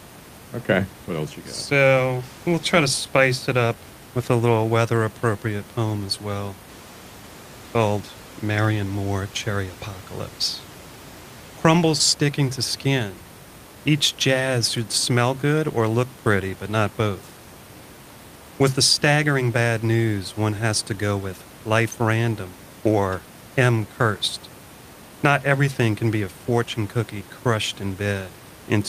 Okay. What else you got? So we'll try to spice it up with a little weather appropriate poem as well called Marion Moore Cherry Apocalypse. Crumbles sticking to skin. Each jazz should smell good or look pretty, but not both. With the staggering bad news, one has to go with life random or M cursed. Not everything can be a fortune cookie crushed in bed into